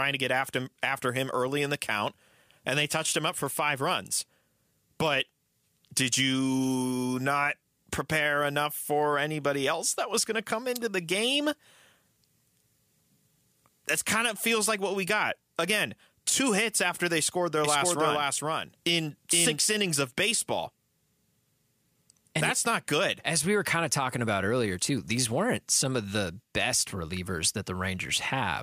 to get after after him early in the count, and they touched him up for five runs. But did you not prepare enough for anybody else that was going to come into the game. That's kind of feels like what we got. Again, two hits after they scored their last run in six innings of baseball. And That's it, not good. As we were kind of talking about earlier, too, these weren't some of the best relievers that the Rangers have.